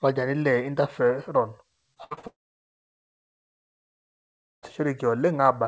ore olchani le interferon alfa nasishoreki oleng abaak